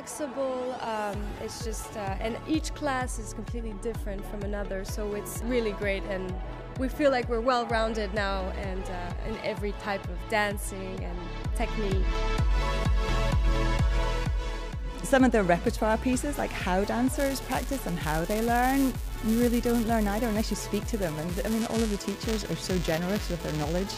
flexible. Um, it's just, uh, and each class is completely different from another, so it's really great. And we feel like we're well rounded now and uh, in every type of dancing and technique. Some of the repertoire pieces, like how dancers practice and how they learn, you really don't learn either unless you speak to them. And I mean, all of the teachers are so generous with their knowledge